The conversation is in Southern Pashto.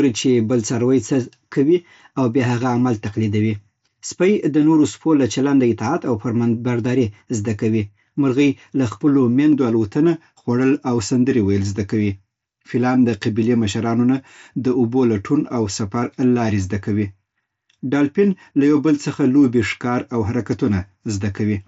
ګوري چې بل څاروی څه کوي او بیا هغه عمل تقلیدوي. سپي د نورو سپو له چلنده اطاعت او فرمانبرداري زده کوي. مرغۍ له خپلو مېندو الوتنه، خوړل او سندرې ویل زده کوي. فیلان د قبیلې مشرانو نه د اوبو لټون او سفر لارې زده کوي. ډالفین له یو بل څخه لوبې، ښکار او حرکتونه زده کوي.